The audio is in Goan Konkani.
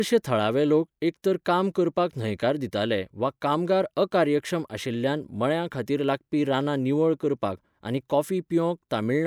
थळावे लोक एक तर काम करपाक न्हयकार दिताले वा कामगार अकार्यक्षम आशिल्ल्यान मळ्यां खातीर लागपी रानां निवळ करपाक आनी कॉफी पिकोवंक